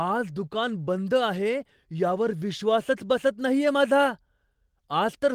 आज दुकान बंद आहे यावर विश्वासच बसत नाहीये माझा! आज तर